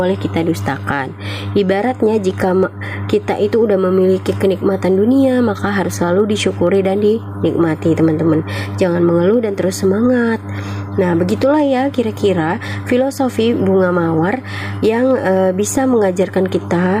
boleh kita dustakan. Ibaratnya jika kita itu udah memiliki kenikmatan dunia maka harus selalu disyukuri dan dinikmati teman-teman. Jangan mengeluh dan terus semangat. Nah, begitulah ya kira-kira filosofi bunga mawar yang e, bisa mengajarkan kita